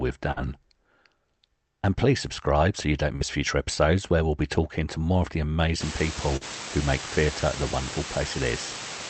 we've done. And please subscribe so you don't miss future episodes where we'll be talking to more of the amazing people who make theatre the wonderful place it is.